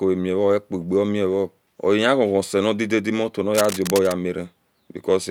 ocomiyo oekda omi vo ono ghon ghon senid idadi motor niyedi oboyamira because